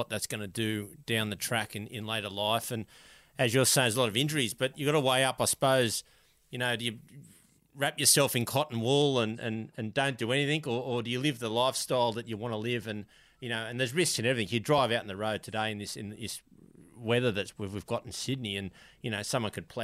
what that's going to do down the track in, in later life. And as you're saying, there's a lot of injuries, but you've got to weigh up, I suppose, you know, do you wrap yourself in cotton wool and, and, and don't do anything or, or do you live the lifestyle that you want to live and you know, and there's risks in everything. You drive out on the road today in this in this weather that we've got in Sydney, and you know someone could plough